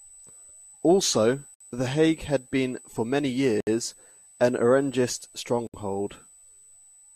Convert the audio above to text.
Also, The Hague had been for many years an Orangist stronghold.